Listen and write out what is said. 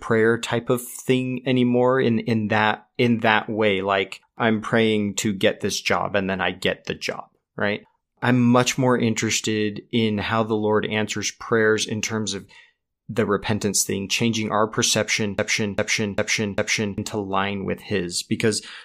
prayer type of thing anymore in, in that in that way. Like I'm praying to get this job and then I get the job right? I'm much more interested in how the Lord answers prayers in terms of the repentance thing, changing our perception into line with His. Because,